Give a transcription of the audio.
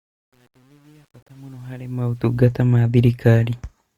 Kĩbandĩ nĩ gĩa bata mũno harĩ motungata ma thirikari.